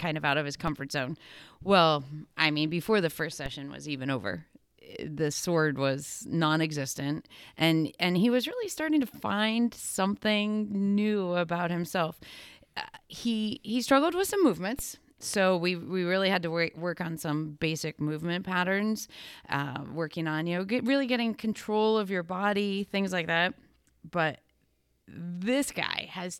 kind of out of his comfort zone. Well, I mean, before the first session was even over, the sword was non-existent and and he was really starting to find something new about himself. Uh, he he struggled with some movements so we we really had to work, work on some basic movement patterns, uh, working on you know get, really getting control of your body, things like that. But this guy has